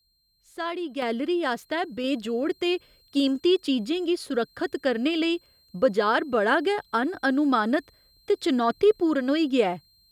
साढ़ी गैलरी आस्तै बेजोड़ ते कीमती चीजें गी सुरक्खत करने लेई बजार बड़ा गै अनअनुमानत ते चुनौतीपूर्ण होई गेआ ऐ